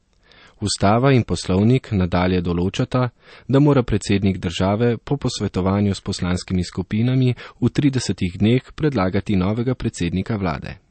Ustava in poslovnik nadalje določata, da mora predsednik države po posvetovanju s poslanskimi skupinami v tridesetih dneh predlagati novega predsednika vlade.